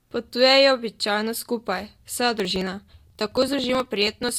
Potujejo običajno skupaj, vsa družina: 'Tako združimo prijetno